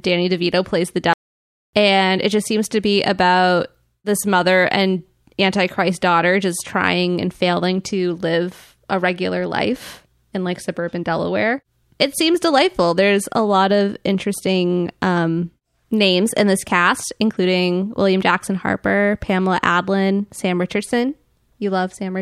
Danny DeVito plays the and it just seems to be about this mother and antichrist daughter just trying and failing to live a regular life in like suburban delaware it seems delightful there's a lot of interesting um, names in this cast including william jackson harper pamela adlon sam richardson you love sam